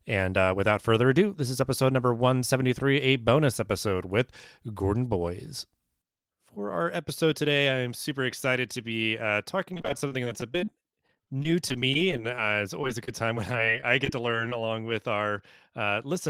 And uh, without further ado, this is episode number one seventy three, a bonus episode with Gordon Boyes. For our episode today, I am super excited to be uh, talking about something that's a bit new to me, and uh, it's always a good time when I, I get to learn along with our uh, listeners.